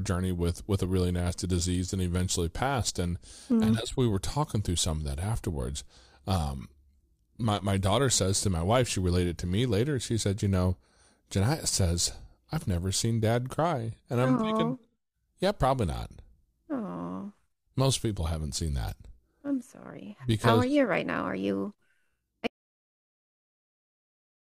journey with with a really nasty disease and eventually passed. And mm-hmm. and as we were talking through some of that afterwards, um, my my daughter says to my wife, she related to me later. She said, you know, Janaya says I've never seen Dad cry, and I'm Aww. thinking, yeah, probably not. Aww. Most people haven't seen that. I'm sorry. Because How are you right now? Are you I